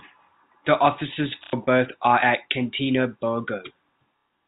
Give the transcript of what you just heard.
The offices for both are at Catania Borgo.